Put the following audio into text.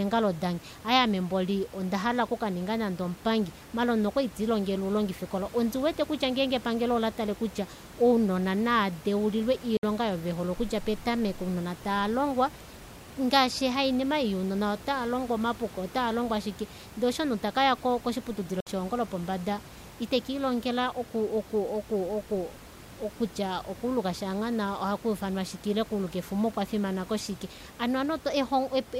Eengalo dange aaye ame mboli onda hala kukaninga nande omupangi maala omunhu okwali telilongele oulongifikola ondiwete kutya ngeenge epangelo ola tale kutya ounona naadeulilwe oilonga aayo vehole okudja petameko ounona taa longwa ngaashi hainima ei younona taalongwa omapuka otalongwa shike ndee eshi omunhu takaya koshiputudilo shelongo lopombada itekiilongela oku- oku okutya okuulu ka shanghana ohakwiifanwa shike ile okuulu kwefuma okwafimana koshike hano ovanhu eho